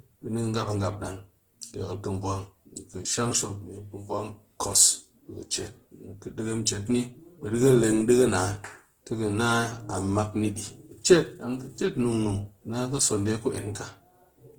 bi ni ngap-ngap dang yakal ka vwang be ka shang shop ni di ka vwang ka kos bi ka chet kat ka deghem chet ni di ka leng de ka naa tɨ naa am mak ni dɨ ki chet dang ki chet nun-nun na ka so nde ku en ka